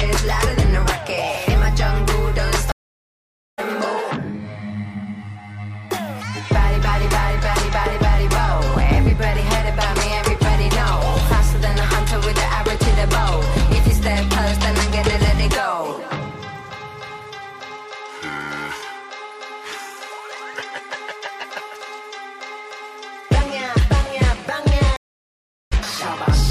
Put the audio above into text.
is louder than